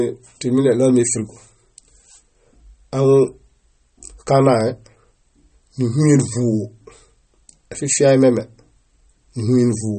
timineɭoyami éfiriġo, ahaŋun kanaen, níhuyen vúo, efifiae miame, níhuyen vúo.